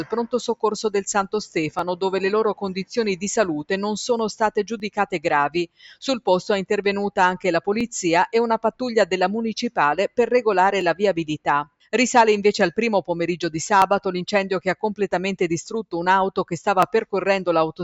al pronto soccorso del Santo Stefano dove le loro condizioni condizioni di salute non sono state giudicate gravi. Sul posto è intervenuta anche la polizia e una pattuglia della municipale per regolare la viabilità. Risale invece al primo pomeriggio di sabato l'incendio che ha completamente distrutto un'auto che stava percorrendo